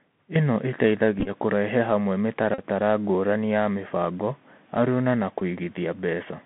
Ĩno ĩteithagia kũrehe hamwe mĩtaratara ngũrani ya mĩbango, aruna na kũigithia mbeca.